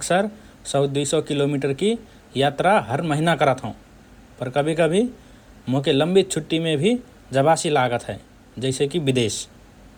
अक्सर सौ, दुई सौ किलोमिटरकि यात्रा हर महिना करत हओं । पर कभि–कभि मोके लम्बी छुट्टीमे भि जबासि लागत हए । जैसे कि विदेश ।